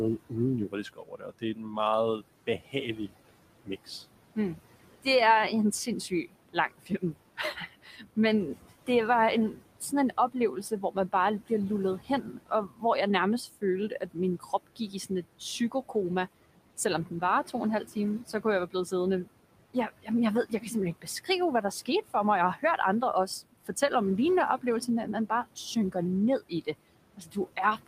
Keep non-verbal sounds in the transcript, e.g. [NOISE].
noget uden jordisk over det, og det er en meget behagelig mix. Mm det er en sindssygt lang film. [LAUGHS] Men det var en, sådan en oplevelse, hvor man bare bliver lullet hen, og hvor jeg nærmest følte, at min krop gik i sådan et psykokoma. Selvom den var to og en halv time, så kunne jeg være blevet siddende. Jeg, jeg, jeg ved, jeg kan simpelthen ikke beskrive, hvad der skete for mig. Jeg har hørt andre også fortælle om en lignende oplevelse, men man bare synker ned i det. Altså, du er på det